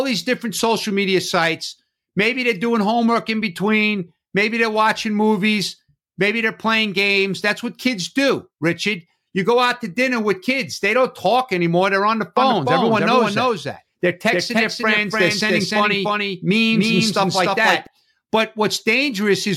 these different social media sites. Maybe they're doing homework in between. Maybe they're watching movies. Maybe they're playing games. That's what kids do, Richard. You go out to dinner with kids, they don't talk anymore. They're on the phones. Everyone knows that. They're texting their friends, they're sending funny memes and stuff like that. But what's dangerous is